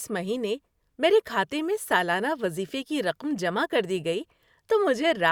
اس مہینے میرے کھاتے میں سالانہ وظیفے کی رقم جمع کر دی گئی تو مجھے